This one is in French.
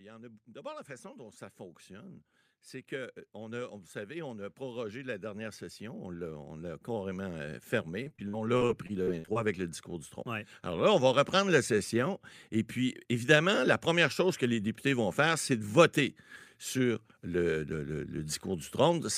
y en a. D'abord, la façon dont ça fonctionne c'est que euh, on a, vous savez, on a prorogé la dernière session, on l'a, carrément euh, fermé, puis là, on l'a repris le 23 avec le discours du trône. Alors là, on va reprendre la session, et puis, évidemment, la première chose que les députés vont faire, c'est de voter sur le, le, discours du trône, de